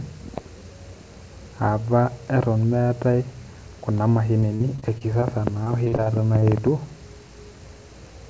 apa eton meetae Kuna mashini oshi taata ekisasa naetuo